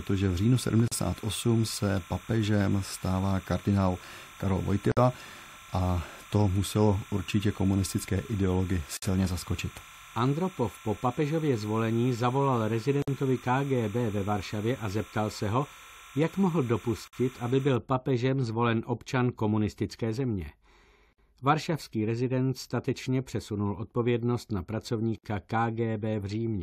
protože v říjnu 78 se papežem stává kardinál Karol Vojtila a to muselo určitě komunistické ideology silně zaskočit. Andropov po papežově zvolení zavolal rezidentovi KGB ve Varšavě a zeptal se ho, jak mohl dopustit, aby byl papežem zvolen občan komunistické země – Varšavský rezident statečně přesunul odpovědnost na pracovníka KGB v Římě.